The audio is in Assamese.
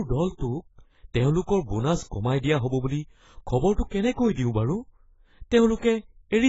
দলটোক তেওঁলোকৰ বোনাছ কমাই দিয়া হ’ব বুলি খবৰটো কেনেকৈ দিওঁ বাৰু? তেওঁলোকে এৰি